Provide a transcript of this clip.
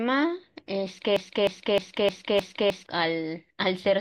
tema es que al, al ser